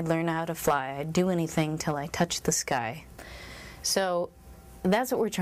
learn how to fly. I'd do anything till I touched the sky. So that's what we're